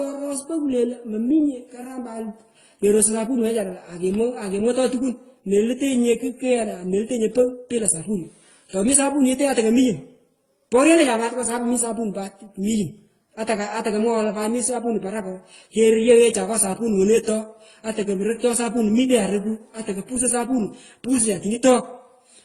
nyoturus pogh kule lo mominye kukaram pat kerosoi sapuni wechara akemwoto tukun melutenyinye kugh kina amelutenyi pila sapuni tomi sapuni yete ata komi yum porye necha pat kwa sapu mi sapuni pat mi yum atako sapuni woni wetuto atakoroktoi sapuni miteha rokuu ata kopusi sapuni pusocha nyini to.